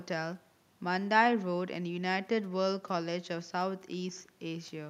Hotel Mandai Road and United World College of South East Asia